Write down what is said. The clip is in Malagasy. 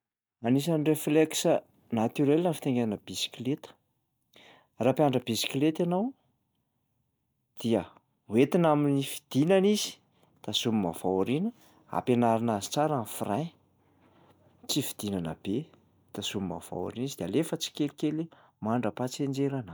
Anisan'ny réflexe naturel ny fitaingenana bisikileta. Raha hampianatra bisikileta ianao dia hoentina amin'ny fidinana izy, tazomina avy ao aoriana, ampianarina azy tsara ny frein. Tsy fidinana be, tazomina avy ao aoriana izy de alefa tsikelikely mandrapa-tsy hianjera